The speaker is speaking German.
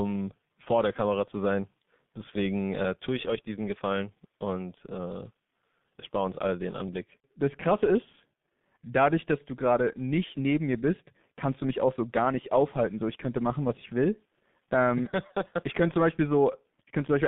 um vor der Kamera zu sein. Deswegen äh, tue ich euch diesen Gefallen und äh, erspare uns alle den Anblick. Das Krasse ist, dadurch, dass du gerade nicht neben mir bist, kannst du mich auch so gar nicht aufhalten. So, ich könnte machen, was ich will. Ähm, ich könnte zum Beispiel so, ich könnte zum Beispiel